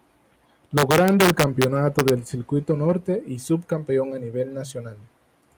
Logrando el campeonato del Circuito Norte y Sub-campeón a nivel nacional.